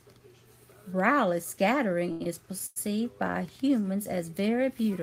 Raleigh scattering is perceived by humans as very